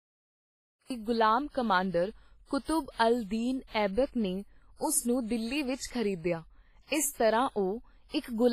ਗੁਲਾਮ commander Qutb al Din Aibak ਨੇ ਉਸ ਨੂੰ ਦਿੱਲੀ ਵਿੱਚ ਖ਼ਰੀਦਿਆ, ਇਸ ਤਰ੍ਹਾਂ ਉਹ ਇੱਕ